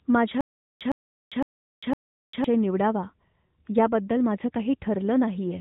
माझ्या विषय निवडावा याबद्दल माझं काही ठरलं नाहीये.